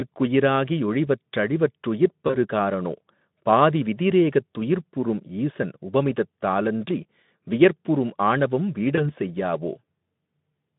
உயிர்க்குயிராகி யொழிவற் றழிவற் றயிர்ப்பறு காரணோ பாதி விதிரேகத் துயிர்ப்புறும் ஈசன் உபமிதத்தாலன்றி வியர்ப்புறும் ஆணவம் வீடல்செய்யாவே.